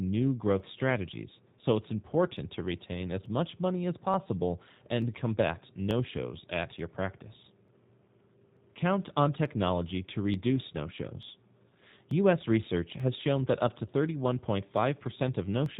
new growth strategies, so it's important to retain as much money as possible and combat no shows at your practice. Count on technology to reduce no shows. U.S. research has shown that up to 31.5% of no